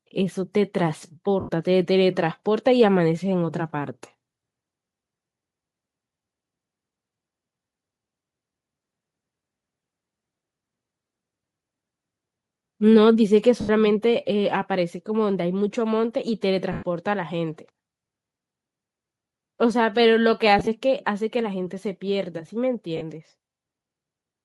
eso te transporta, te teletransporta y amaneces en otra parte. No, dice que solamente eh, aparece como donde hay mucho monte y teletransporta a la gente. O sea, pero lo que hace es que hace que la gente se pierda, ¿sí me entiendes?